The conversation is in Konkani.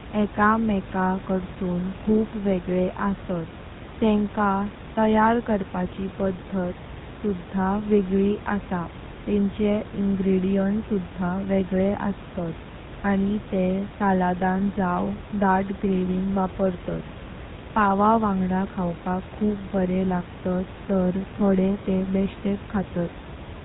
एका मेका काढसून खूप वेगळे असत। तेंका तयार करपाची पद्धत सुधा वेगळी आसा तेंचे इनग्रीडियंट्स सुधा दुसरे अस्तात आनी ते सालादान जाव दात ग्रेव्हीन वापरतात। पाव वांगा खाऊपाक खूप बरे लागतत तर थोड़े ते बेस्टेत खातात।